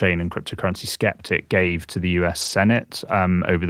and cryptocurrency skeptic, gave to the U.S. Senate um, over